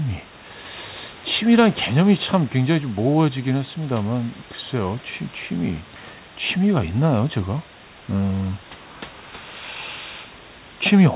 취미란 개념이 참 굉장히 좀 모호해지긴 했습니다만, 글쎄요, 취, 취미. 취미가 있나요, 제가? 음. 취미